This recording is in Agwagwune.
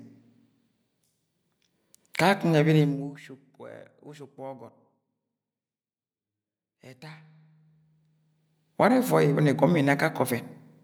kakung ẹbi ni ma ushi ukpuga ushi ukpuga ọgọt ẹta ware ẹvọi ibọni igọm mọ ina akake ọvẹn